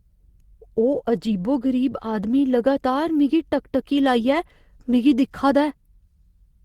ओह् अजीबो गरीब आदमी लगातार मिगी टकटकी लाइयै मिगी दिक्खा दा ऐ।